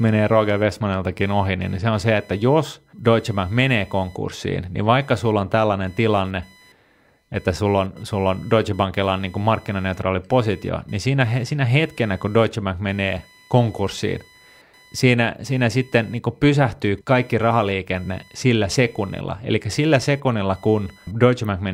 menee Roger Westmaneltakin ohi, niin se on se, että jos Deutsche Bank menee konkurssiin, niin vaikka sulla on tällainen tilanne, että sulla on, sulla on Deutsche Bankilla on niin kuin markkinaneutraali positio, niin siinä, siinä hetkenä, kun Deutsche Bank menee konkurssiin, siinä, siinä sitten niin pysähtyy kaikki rahaliikenne sillä sekunnilla. Eli sillä sekunnilla, kun Deutsche Bank menee